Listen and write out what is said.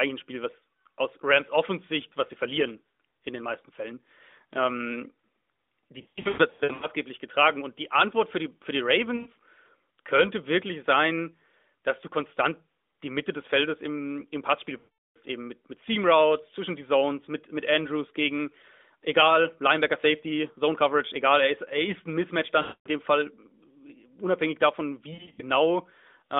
eigentlich ein Spiel, was aus Rams Offense-Sicht, was sie verlieren in den meisten Fällen. Ähm, die Defense hat sie da maßgeblich getragen. Und die Antwort für die, für die Ravens könnte wirklich sein, dass du konstant die Mitte des Feldes im, im Passspiel Eben mit, mit Seam Routes, zwischen die Zones, mit, mit Andrews gegen, egal, Linebacker Safety, Zone Coverage, egal. Er ist, er ist ein Mismatch dann dem Fall, unabhängig davon, wie genau.